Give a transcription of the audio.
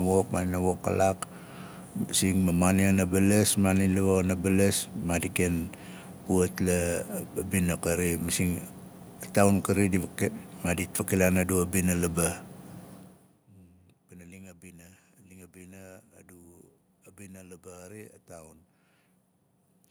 wok maadina wok maadina maas wok kalaak masing ma maani xana balas maani lawa xana balas maadina ken puwat a- a bina la kari masing a taaun kari di faki maadi fakilaan aduabina laba pana ling a bina a ling a bina a du a bina laba xari adu a taaun